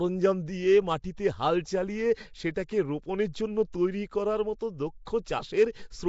সরঞ্জাম দিয়ে মাটিতে হাল চালিয়ে সেটাকে রোপণের জন্য তৈরি করার মতো দক্ষ চাষের